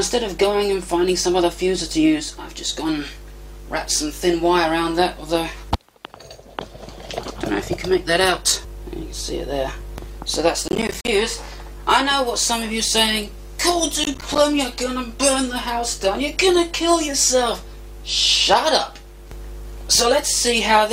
instead of going and finding some other fuser to use, I've just gone wrap some thin wire around that, although I don't know if you can make that out. You can see it there. So that's the new fuse. I know what some of you are saying. Cool, dude Clem, you're gonna burn the house down. You're gonna kill yourself. Shut up. So let's see how